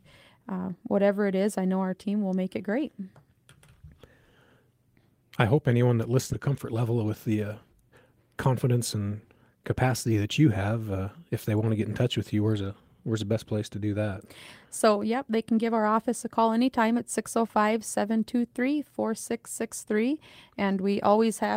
uh, whatever it is, I know our team will make it great. I hope anyone that listens a comfort level with the uh, confidence and capacity that you have, uh, if they want to get in touch with you, where's a where's the best place to do that? So, yep, they can give our office a call anytime at 605 723 4663. And we always